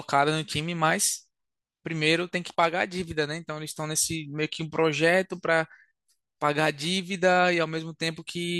colocado no time, mas primeiro tem que pagar a dívida, né? Então eles estão nesse meio que um projeto para pagar a dívida e ao mesmo tempo que,